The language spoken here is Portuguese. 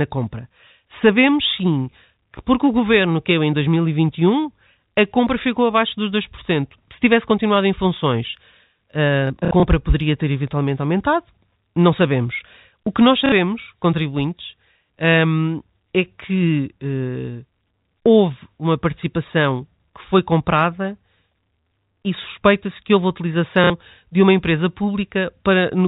compra. Sabemos sim que, porque o governo caiu em 2021, a compra ficou abaixo dos 2%. Se tivesse continuado em funções, ah, a compra poderia ter eventualmente aumentado? Não sabemos. O que nós sabemos, contribuintes, ah, é que ah, houve uma participação que foi comprada e suspeita-se que houve a utilização de uma empresa pública para